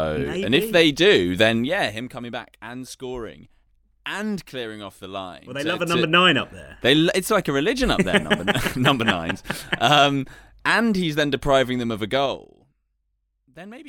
go? Maybe. And if they do, then yeah, him coming back and scoring and clearing off the line. Well, they to, love a number to, nine up there. They it's like a religion up there, number number nines. Um, and he's then depriving them of a goal. Then maybe